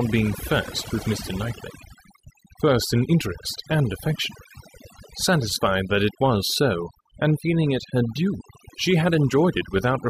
on being first with Mr. Knightley, first in interest and affection. Satisfied that it was so, and feeling it her due, she had enjoyed it without